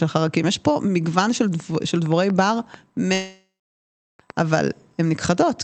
של חרקים. יש פה מגוון של, דבור, של דבורי בר אבל הן נכחדות,